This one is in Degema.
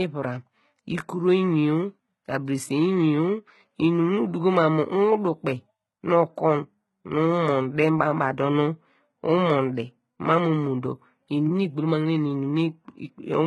lmivuram lkuro lnwin o abresen lnwin o lnum nu uduko mam mu uwundu kpe nu okorn nu mu mon de banu ba dor nu umon de. mam omo dor lnum nu igbulamagne lnum nu